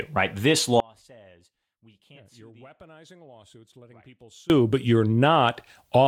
right? This law sue, but you're not